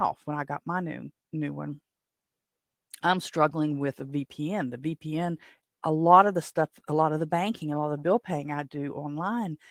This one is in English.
when I got my new new one. I'm struggling with a VPN. The VPN, a lot of the stuff, a lot of the banking, a lot of the bill paying I do online,